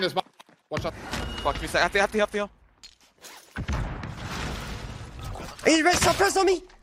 us. Behind... Watch out. Fuck, me, I have to, I have to, He's red press on me!